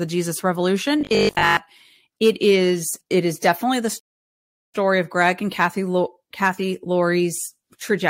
the Jesus Revolution, is that it is it is definitely the story of Greg and Kathy Lo- Kathy Laurie's